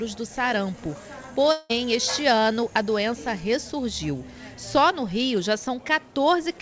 do sarampo. Porém, este ano a doença ressurgiu. Só no Rio já são 14